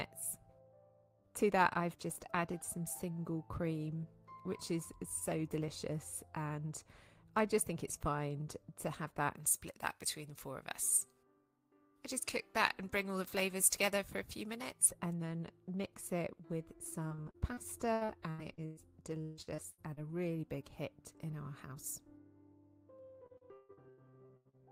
minutes. To that, I've just added some single cream, which is so delicious. And I just think it's fine to have that and split that between the four of us. I just cook that and bring all the flavours together for a few minutes and then mix it with some pasta and it is delicious and a really big hit in our house.